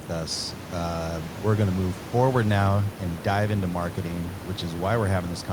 with us. Uh, we're going to move forward now and dive into marketing, which is why we're having this